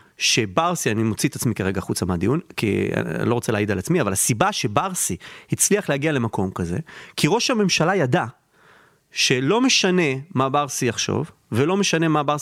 שברסי, אני מוציא את עצמי כרגע חוצה מהדיון, כי אני לא רוצה להעיד על עצמי, אבל הסיבה שברסי הצליח להגיע למקום כזה, כי ראש הממשלה ידע שלא משנה מה ברסי יחשוב, ולא משנה מה ברסי